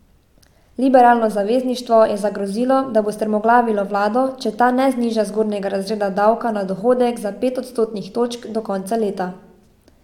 Liberalno zavezništvo je zagrozilo, da bo strmoglavilo vlado, če ta ne zniža zgornjega razreda davka na dohodek za pet odstotnih točk do konca leta.